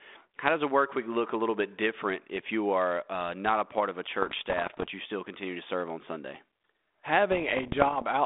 how does a work week look a little bit different if you are uh, not a part of a church staff but you still continue to serve on Sunday? Having a job